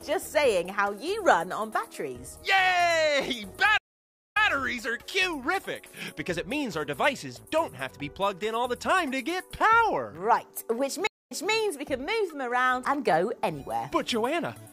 just saying how you run on batteries. Yay! Batteries are Q-rific because it means our devices don't have to be plugged in all the time to get power. Right, which means we can move them around and go anywhere. But Joanna,